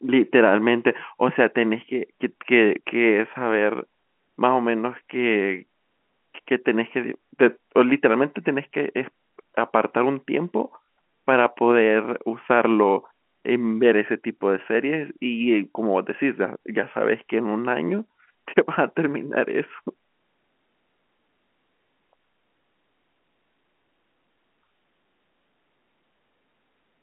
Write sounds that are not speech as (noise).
literalmente. O sea, tenés que, que, que, que saber más o menos qué que tenés que, te- o literalmente tenés que es- apartar un tiempo para poder usarlo en ver ese tipo de series y eh, como vos decís, ya, ya sabes que en un año (laughs) te vas a terminar eso.